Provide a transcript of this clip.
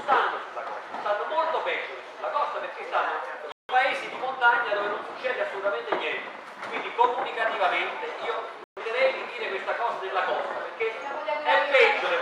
stanno sulla costa, stanno molto peggio sulla costa perché stanno paesi di montagna dove non succede assolutamente niente comunicativamente io metterei di dire questa cosa della costa perché è peggio della